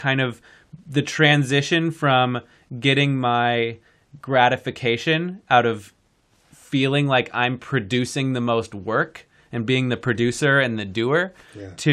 kind of the transition from getting my gratification out of feeling like I'm producing the most work and being the producer and the doer yeah.